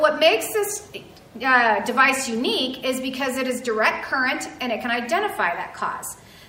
what makes this uh, device unique is because it is direct current and it can identify that cause.